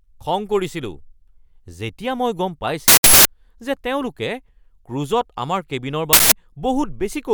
খং কৰিছিলো যেতিয়া মই গম পাইছিলো যে তেওঁলোকে ক্ৰুজত আমাৰ কেবিনৰ বাবে বহুত বেছিকৈ